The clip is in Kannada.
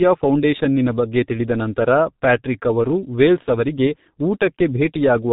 ಫೌಂಡೇಶನ್ನಿನ ಬಗ್ಗೆ ತಿಳಿದ ನಂತರ, ಪ್ಯಾಟ್ರಿಕ್ ಅವರು ವೇಲ್ಸ್ ಅವರಿಗೆ ಊಟಕ್ಕೆ ಭೇಟಿಯಾಗುವ